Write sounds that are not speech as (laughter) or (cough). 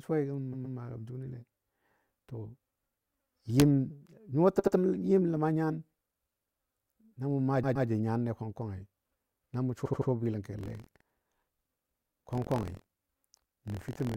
suwaibɔ gə mə maa gəm jʊnile, to yɨm (noise) nyuwatəm yɨm ləmə nyan namu maa jə nyan ne kwankwangi namu suwa bɨlənkellei kwang kwangi nəfitəmo